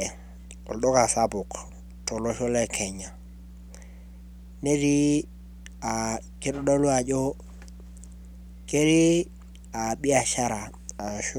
olduka sapuk, tolosho le Kenya, netiii aa kitodolu ajo, ketii biashara ashu